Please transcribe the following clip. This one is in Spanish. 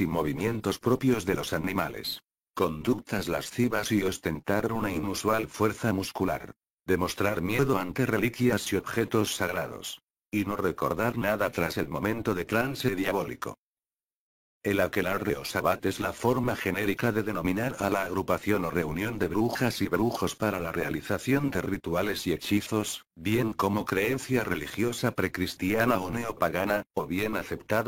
y movimientos propios de los animales. Conductas lascivas y ostentar una inusual fuerza muscular. Demostrar miedo ante reliquias y objetos sagrados. Y no recordar nada tras el momento de trance diabólico. El aquelarre o sabbat es la forma genérica de denominar a la agrupación o reunión de brujas y brujos para la realización de rituales y hechizos, bien como creencia religiosa precristiana o neopagana, o bien aceptado